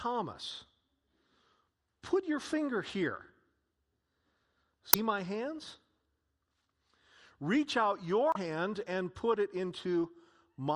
Thomas, Put your finger here. See my hands? Reach out your hand and put it into